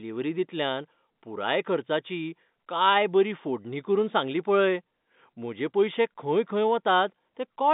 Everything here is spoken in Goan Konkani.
डिलिव्हरी दितल्यान पुराय खर्चाची काय बरी फोडणी करून सांगली पळय. म्हजे पयशे खंय खंय वतात तें कळ्ळें